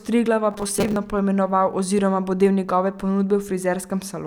Triglava posebno poimenoval oziroma bo del njegove ponudbe v frizerskem